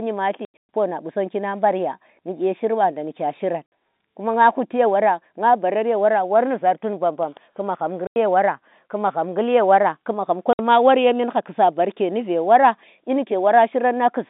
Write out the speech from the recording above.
nyimalti pona kye shirnang barya ni kye shi ba da ni kya shiran kuna nga huti ye wora nga barar ye wo waka wor ni zhar tun bambam ku magham qur ye wora ku magham kul ye wara, ke magham kolma wor yemi hha ki sa barke ye wora, kyi nike wora shira nang ku